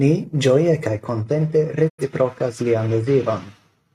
Ni ĝoje kaj kontente reciprokas lian deziron.